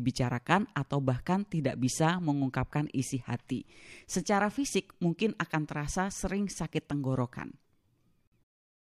dibicarakan atau bahkan tidak bisa mengungkapkan isi hati. Secara fisik mungkin akan terasa sering sakit tenggorokan.